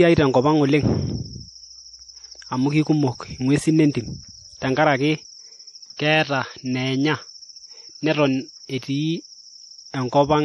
siai tenkop ang oleng, amu kekumok ing'uesin entim, tenkaraki keeta ineenya, neton etii enkop ang'